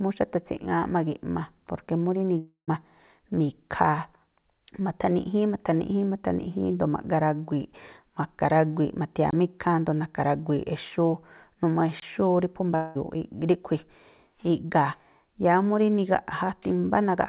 Múú xátha̱tsi̱ꞌŋááꞌ ma̱gi̱ꞌma, porke mú rí nigi̱ꞌma, mi̱khaa. Ma̱tha̱niꞌjíí, ma̱tha̱niꞌjíín ma̱tha̱niꞌjíín a̱jndo̱o ma̱ꞌga ragui̱i̱ꞌ. Na̱ka̱ ragui̱i̱ꞌ, ma̱thia̱a má ikháán ndo̱o na̱ka̱ ragui̱i̱ꞌ exúú. Numuu exúú rí phú mba̱yu̱u̱ꞌ ríꞌkhui̱, iꞌga̱a̱. Yáá mú rí nigaꞌjá timbá